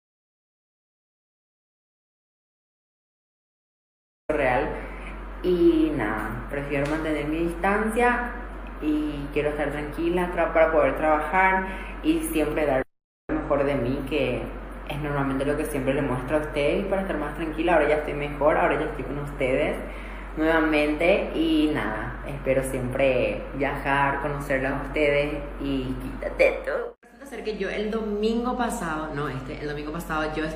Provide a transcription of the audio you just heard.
preferí Real. Y nada, prefiero mantener mi distancia y quiero estar tranquila para poder trabajar y siempre dar de mí, que es normalmente lo que siempre le muestra a usted y para estar más tranquila. Ahora ya estoy mejor, ahora ya estoy con ustedes nuevamente y nada, espero siempre viajar, conocerlas a ustedes y quítate todo. que yo el domingo pasado, no, este, el domingo pasado yo